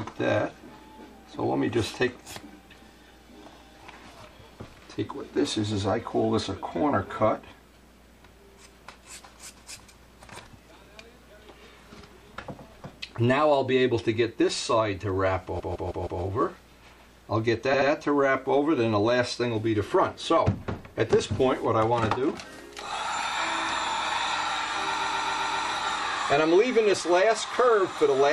that. So let me just take take what this is, is I call this a corner cut. Now I'll be able to get this side to wrap over. I'll get that to wrap over, then the last thing will be the front. So, at this point, what I want to do, and I'm leaving this last curve for the